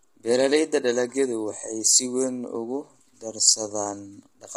Beeraleyda dalagyadu waxay si weyn ugu darsadaan